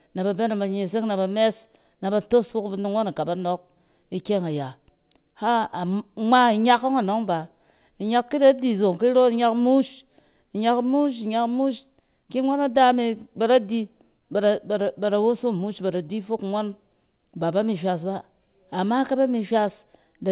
ne a bɛ na ba nyeseng na ba mɛs naba toos fok ngͻn ni k aba nͻͻk ikyɛng iya. Ha-am-ngma inyak ͻng anͻng ba. Inyak ki dadi inzong ki rͻ, inyak mush, inyak mush, inyak mush. Ki ngͻn ada me, ba dadi ba da- bada woso mush ba da di fok ngͻn b aba mi hywas ba. Ama kɛ ba mi hywas, da